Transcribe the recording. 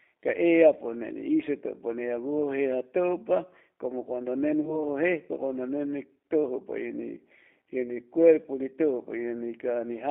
ca ella nen isutupa ne ya wuju jejatupa como cuando nen wuju jejpa cuando ne ni